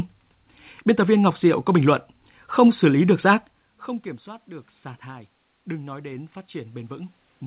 Biên tập viên Ngọc Diệu có bình luận, không xử lý được rác, không kiểm soát được xả thải – Đừng nói đến phát triển bền vững. Mời quý